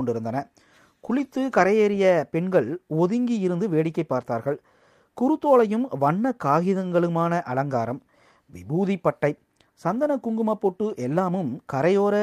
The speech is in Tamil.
கொண்டிருந்தன குளித்து கரையேறிய பெண்கள் ஒதுங்கி இருந்து வேடிக்கை பார்த்தார்கள் குறுத்தோலையும் வண்ண காகிதங்களுமான அலங்காரம் விபூதி பட்டை சந்தன குங்கும பொட்டு எல்லாமும் கரையோர